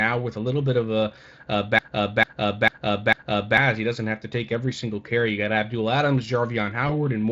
now with a little bit of a uh, has. He doesn't have to take every single carry. You got Abdul Adams, Jarvion Howard, and